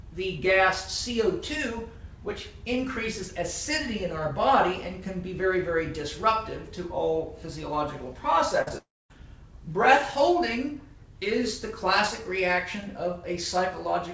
the gas CO2, which increases acidity in our body and can be very, very disruptive to all physiological processes. Breath holding is the classic reaction of a psychological